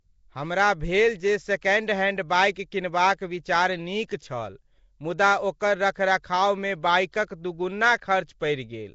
हमरा भेल जे सेकेंड हैंड बाइक किनबाक विचार नीक छल मुदा ओकर रखरखावमे बाइकक दूगुन्ना खर्च पड़ि गेल।